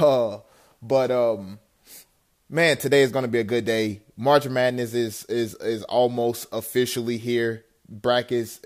Uh, but um, man, today is gonna be a good day. March Madness is is is almost officially here brackets